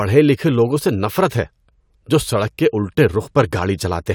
پڑھے لکھے لوگوں سے نفرت ہے جو سڑک کے الٹے رخ پر گاڑی چلاتے